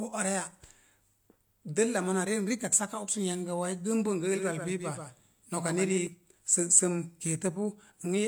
koo araya. Dəlla mona rən rikak sə aka okso yanga wai gənbon gə pak pii pa. Noka ni riik, sə'sə'm keetə pu, ni